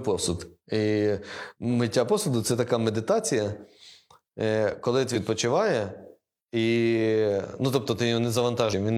посуд. І миття посуду це така медитація, е, коли твій відпочиває. І, ну, тобто, ти його не завантажуєш нічим, він